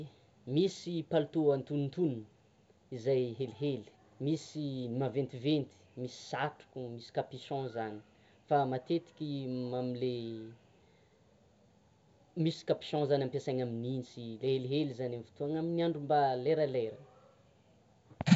misy palitao antonontonony, zay helihely, misy maventiventy misy satroko; msy capuchon zany, fa matetiky amle misy capuchon zany ampiasaina amin'ny gnintsy, le helihely zany amin'ny fotoanan'ny andro mba leralerany